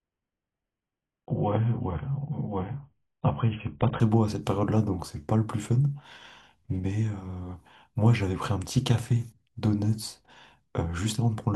Ouais, ouais, ouais. Après, il fait pas très beau à cette période-là, donc c'est pas le plus fun. Mais euh, moi, j'avais pris un petit café, donuts, euh, juste avant de prendre